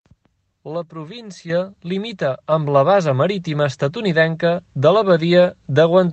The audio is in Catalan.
La província limita amb la base marítima estatunidenca de la Badia de